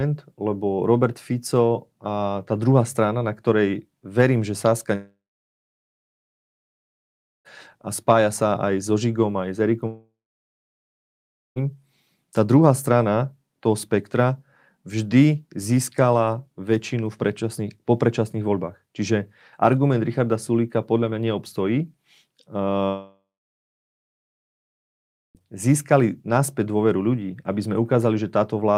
lebo Robert Fico a tá druhá strana, na ktorej verím, že Saska a spája sa aj so Žigom, aj s Erikom tá druhá strana toho spektra vždy získala väčšinu v predčasných, po predčasných voľbách. Čiže argument Richarda Sulíka podľa mňa neobstojí. Uh, získali naspäť dôveru ľudí, aby sme ukázali, že táto